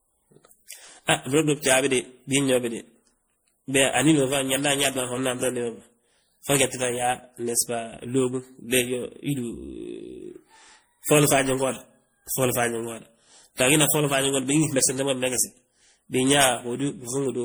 Ha brogdi bjaa be de biin yo be de, be anín ma fan jandi anyaati a hódna anto dimba ma, fo joo atito yaa nesba lóoguŋ fooli faajingooda, fooli faajingooda. Te a wina fooli fajingooda bigi ngi mmegsinte ma bimmegesi, binyaa hódi fruŋi fduulu,